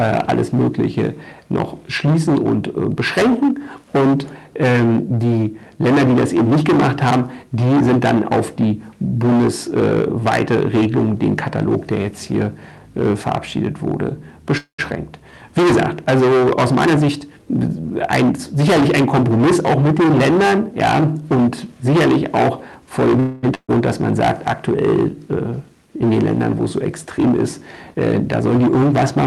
alles Mögliche noch schließen und äh, beschränken. Und ähm, die Länder, die das eben nicht gemacht haben, die sind dann auf die bundesweite Regelung, den Katalog, der jetzt hier äh, verabschiedet wurde, beschränkt. Wie gesagt, also aus meiner Sicht ein, sicherlich ein Kompromiss auch mit den Ländern ja, und sicherlich auch vor dem Hintergrund, dass man sagt, aktuell äh, in den Ländern, wo es so extrem ist, äh, da sollen die irgendwas machen.